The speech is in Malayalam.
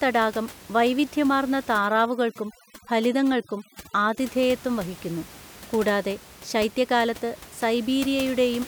തടാകം വൈവിധ്യമാർന്ന താറാവുകൾക്കും ഫലിതങ്ങൾക്കും ആതിഥേയത്വം വഹിക്കുന്നു, കൂടതെ ശൈത്യകാലത്ത് സൈബീരിയയുടെയും